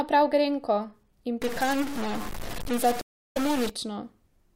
prav grenko in pikantno in zato harmonično.